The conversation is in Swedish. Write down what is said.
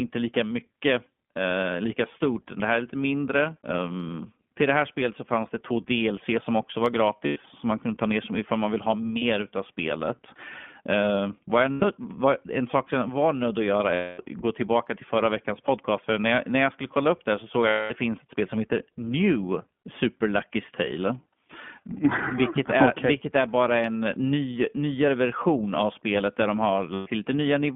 inte lika mycket, eh, lika stort. Det här är lite mindre. Um, till det här spelet så fanns det två DLC som också var gratis som man kunde ta ner som ifall man vill ha mer av spelet. Uh, ehm, var jag nöd, var, en sak som jag var nödd att göra gå, tillbaka till förra veckans podcast. För när jag, när jag skulle kolla upp det så såg jag det finns ett spel som heter New Super Lucky's Tale. Vilket är, okay. vilket är bara en ny, nyare version av spelet där de har lagt till lite nya